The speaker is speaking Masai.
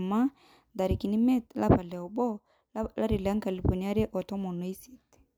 jumaa 05.01.2018.